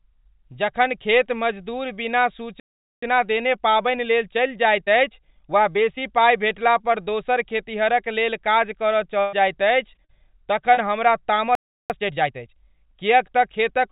जखन खेत मजदूर बिना सूचना देने पाबनि लेल चलि जाइत अछि वा बेसी पाइ भेटला पर दोसर खेतिहर क लेल काज कर चल जाइत अछि तखन हमरा तामस चढ़ि जायत अछि किएक तऽ खेतक